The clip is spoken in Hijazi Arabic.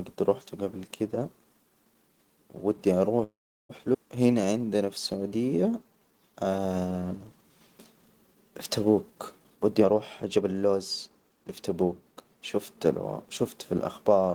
جد رحته جبل كده. ودي أروح له هنا عندنا في السعودية. في تبوك ودي أروح جبل اللوز في تبوك. شفت لو شفت في الأخبار